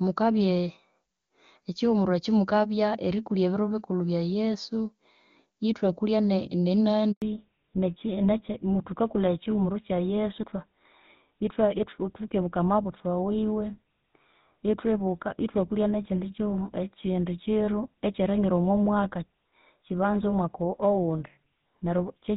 mukabya eri ekyihumuru ekyu mukabya erikulya ebiru bikulhu byayesu. Ithwakulya nenandi nekye thukakulhaya ekyiru kyikulhu kyayesu ithukibuka amabuthwa wiwe ithwibuka ithwakulya nekyindi kyi ekyindi kyiru ekyeringira omwamwaka kyibanza omwaka owundi. Neryu